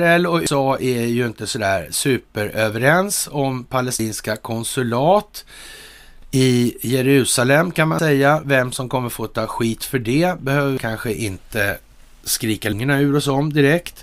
och USA är ju inte sådär superöverens om palestinska konsulat i Jerusalem kan man säga. Vem som kommer få ta skit för det behöver vi kanske inte skrika lungorna ur oss om direkt.